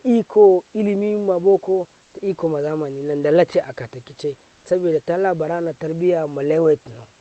iko ilamima boko tako mazamani landanace akatakici sabida tala barana tarbiya malewoy